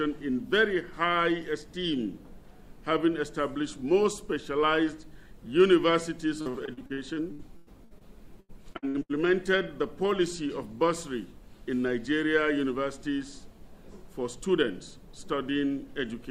in very high esteem, having established more specialized universities of education and implemented the policy of bursary in Nigeria universities for students studying education.